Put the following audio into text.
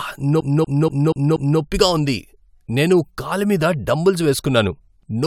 నొప్పిగా ఉంది. నేను కాలు మీద డంబెల్స్ వేసుకున్నాను,